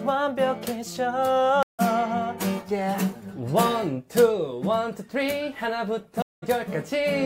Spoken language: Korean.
완벽해져 yeah. One, two, one, two, three 하나부터 열까지